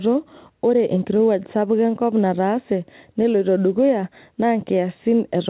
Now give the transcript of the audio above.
oreenkirowuaj sapuk enkop nataase neiloto dukuya naa nkiasin e